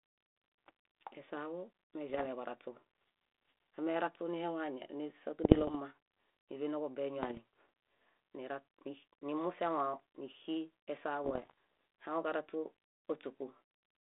Esaḃu meĵale baraśu. Emeraśunie wañi. Nisa kádilo mma níḃe niġubeñuwali nira nimusewão, níxi esaḃue. Ahaŋuġaraśu óśoku,